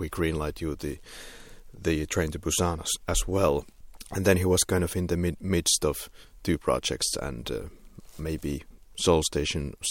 we greenlight you the the Train to Busan as, as well, and then he was kind of in the mid- midst of two projects, and uh, maybe Seoul Station